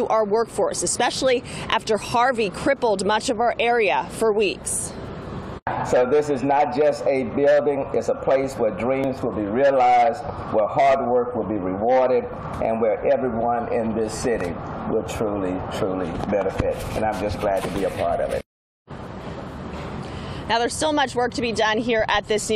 our workforce, especially after Harvey crippled much of our area for weeks. So this is not just a building, it's a place where dreams will be realized, where hard work will be rewarded, and where everyone in this city will truly, truly benefit. And I'm just glad to be a part of it. Now, there's still much work to be done here at this new